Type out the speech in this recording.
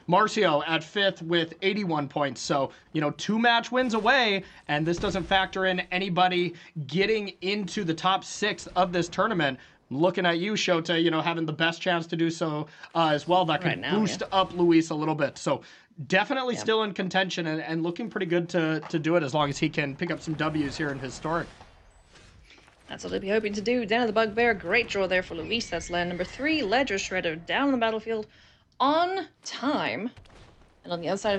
Marcio at fifth with 81 points. So, you know, two match wins away, and this doesn't factor in anybody getting into the top six of this tournament. Looking at you, Shota, you know, having the best chance to do so uh, as well. That can right now, boost yeah. up Luis a little bit. So, definitely yeah. still in contention and, and looking pretty good to, to do it as long as he can pick up some W's here in historic. That's what they would be hoping to do. Down to the Bugbear, great draw there for Luis. That's land number three. Ledger Shredder down on the battlefield on time. And on the other side of